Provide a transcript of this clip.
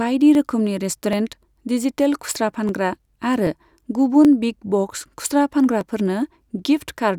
बायदि रोखोमनि restaurant, digital खुस्रा फानग्रा आरो गुबुन बिग ब'क्स खुस्रा फानग्राफोरनो गिफ्ट